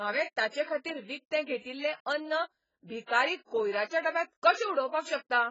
हांवें ताचेखातीर विकतें घेतिल्लें अन्न भिकारी कोयराच्या डब्यांत कशें उडोवपाक शकता?